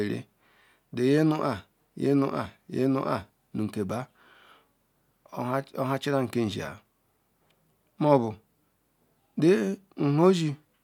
berare ile nyc ninhupon ah tup nach mi lezbage, oha chiva nu ah ke baga moby he nha zle